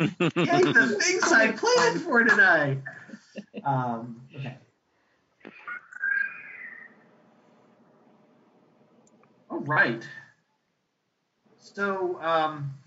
Yay, the things I planned for tonight. Um, okay. All right. So, um,